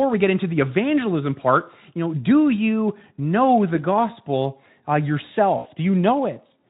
we get into the evangelism part, you know, do you know the gospel uh, yourself? Do you know it?